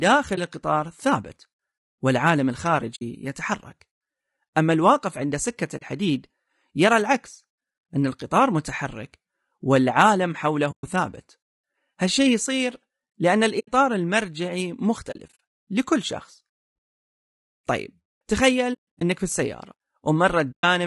بداخل القطار ثابت والعالم الخارجي يتحرك أما الواقف عند سكة الحديد يرى العكس أن القطار متحرك والعالم حوله ثابت هالشيء يصير لأن الإطار المرجعي مختلف لكل شخص طيب تخيل أنك في السيارة ومرت جانبك